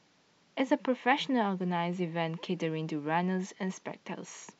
it's a professional organised event catering to runners and spectators